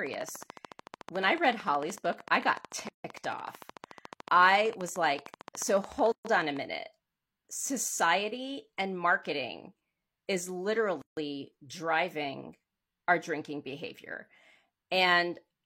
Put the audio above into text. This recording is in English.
Curious. When I read Holly's book, I got ticked off. I was like, so hold on a minute. Society and marketing is literally driving our drinking behavior. And